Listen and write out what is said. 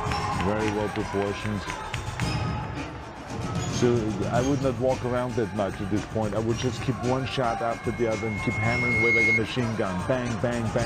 Very well proportioned. So I would not walk around that much at this point. I would just keep one shot after the other and keep hammering away like a machine gun. Bang, bang,